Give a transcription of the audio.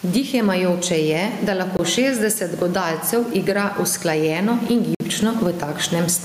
Dih jemajoče je, da lahko šestdeset godalcev igra usklajeno in gibčno v takšnem